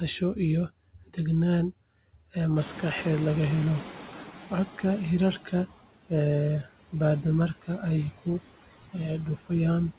nasasho iyo dagnan aya maskaxeed laga helo coodka ee ku dufayan